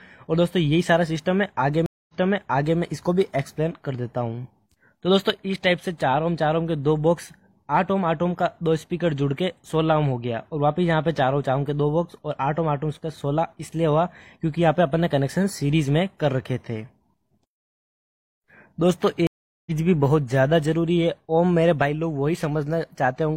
और दोस्तों यही सारा सिस्टम है आगे मैं इसको भी एक्सप्लेन कर देता हूँ तो दोस्तों इस टाइप से चार ओम चार ओम के दो बॉक्स आठ ओम आठ ओम का दो स्पीकर जुड़ के सोलह ओम हो गया और वापस यहाँ पे चारों ओम के दो बॉक्स और आठ ओम आठ ओम का सोलह इसलिए हुआ क्योंकि यहाँ पे अपन ने कनेक्शन सीरीज़ में कर रखे थे दोस्तों चीज़ भी बहुत ज़्यादा ज़रूरी है ओम मेरे भाई लोग वही समझना चाहते होंगे